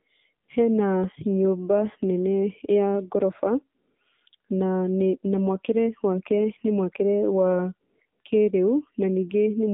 hena nyũmba nene ya ngoroba, na nĩ na mwakĩre wake nĩ mwakĩre wa kĩrĩu na ningĩ nĩ